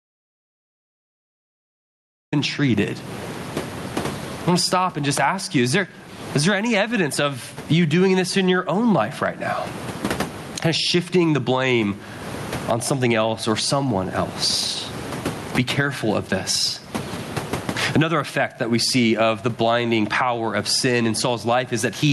been treated. I want to stop and just ask you is there, is there any evidence of you doing this in your own life right now? Kind of shifting the blame on something else or someone else. Be careful of this. Another effect that we see of the blinding power of sin in Saul's life is that he